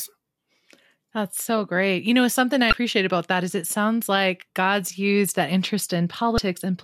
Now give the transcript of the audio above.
answer. That's so great. You know, something I appreciate about that is it sounds like God's used that interest in politics and